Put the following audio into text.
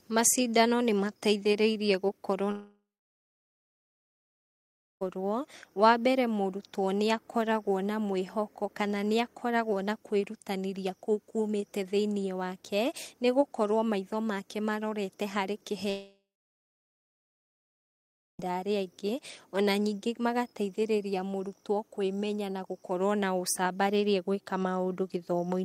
Macindano nĩ mateithĩrĩirie gũkorwo gũkorwo; wa mbere mũrũtwo nĩ akoragwo na mwĩhoko kana nĩ akoragwo na kwĩrutanĩria kũu kũmĩte thĩiniĩ wake nĩ gũkorwo maitho make marorete harĩ kĩheo arĩa angĩ, o na ningĩ magateithĩrĩria mũrũtwo kwĩmenya na gũkorwo na ũcamba rĩrĩa egũĩka maũndũ gĩthomo-inĩ